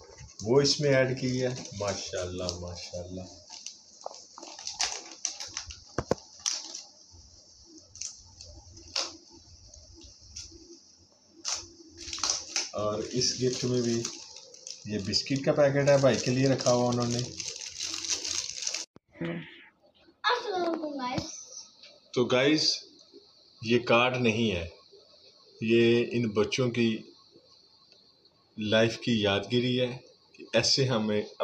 वो इसमें ऐड की है माशाल्लाह माशाल्लाह और इस गिफ्ट में भी ये बिस्किट का पैकेट है भाई के लिए रखा हुआ उन्होंने तो गाइस ये कार्ड नहीं है ये इन बच्चों की लाइफ की यादगिरी है कि ऐसे हमें